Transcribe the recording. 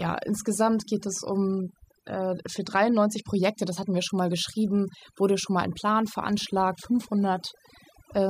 ja, insgesamt geht es um äh, für 93 Projekte, das hatten wir schon mal geschrieben, wurde schon mal ein Plan veranschlagt. 500